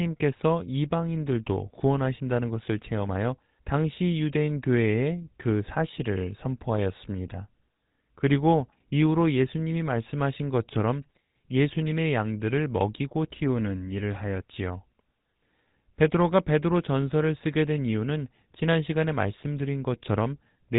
하나님께서 이방인들도 구원하신다는 것을 체험하여 당시 유대인 교회에 그 사실을 선포하였습니다. 그리고 이후로 예수님이 말씀하신 것처럼 예수님의 양들을 먹이고 키우는 일을 하였지요. 베드로가 베드로 전설을 쓰게 된 이유는 지난 시간에 말씀드린 것처럼